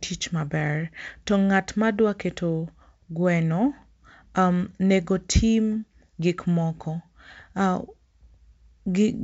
tich maber. To ng'at madwa keto gweno onego otim gik moko.